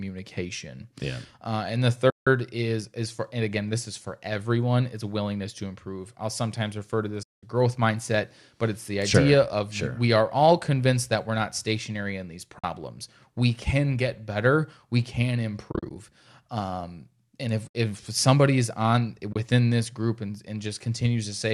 communication. Yeah. Uh, and the third is is for and again this is for everyone It's a willingness to improve. I'll sometimes refer to this growth mindset, but it's the idea sure. of sure. we are all convinced that we're not stationary in these problems. We can get better. We can improve. Um, and if if somebody is on within this group and and just continues to say,